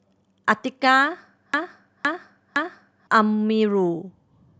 Atiqah Mas Amirul